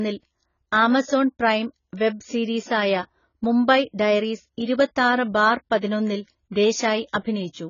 Amazon Prime web സീരീസായ Mumbai Diaries ഇരുപത്താറ് ബാര്‍ പതിനൊന്നില്‍ ദേശായി അഭിനയിച്ചു.